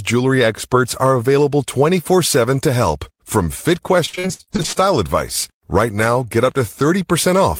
jewelry experts are available 24 7 to help, from fit questions to style advice. Right now, get up to 30% off